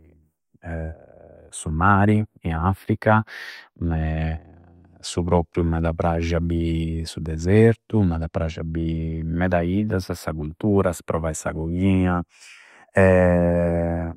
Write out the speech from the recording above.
su mari in Africa, me su proprpiu m'ada prasci bi su desertu, m'ada prasci a bi meda iddasa, sa cultura, provai sa coghina